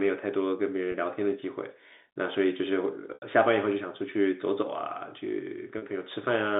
有太多跟别人聊天的机会，那所以就是呃下班以后就想出去走走啊，去跟朋友吃饭